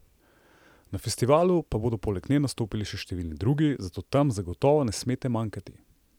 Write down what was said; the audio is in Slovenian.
Na festivalu pa bodo poleg nje nastopili še številni drugi, zato tam zagotovo ne smete manjkati!